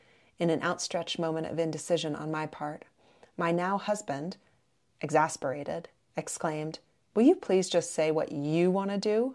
in an outstretched moment of indecision on my part, my now husband, exasperated, exclaimed, Will you please just say what you want to do?